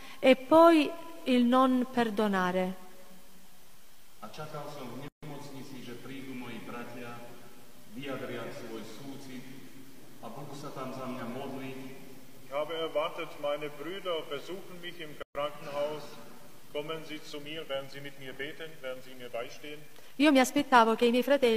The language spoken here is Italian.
e poi il non perdonare čakal som v nemocnici, že prídu moji bratia, vyjadria svoj súcit a budú sa tam za mňa modliť. Ich habe erwartet, meine Brüder besuchen mich im Krankenhaus, kommen sie zu mir, werden sie mit mir beten, werden sie mir beistehen. Io mi aspettavo che i miei fratelli